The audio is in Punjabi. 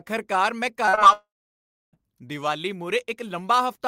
ਆਖਰਕਾਰ ਮੈਂ ਘਰ ਵਾਪਸ ਦੀਵਾਲੀ ਮੂਹਰੇ ਇੱਕ ਲੰਬਾ ਹਫ਼ਤਾ